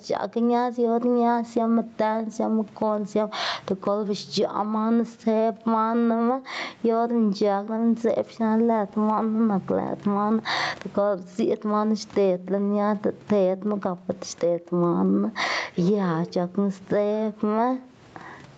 xc̲h̲aꞌka ñaz yu or naz siama dën, siama gon siama tigolba xc̲h̲aꞌ manu stseb manuma yo mc̲h̲ag na ndzeꞌb xna lëd man knu nak lëd man tigolba ziꞌd manu xded lën ñaz diꞌt tedma gapa xded manu ya c̲h̲akma sdzebma.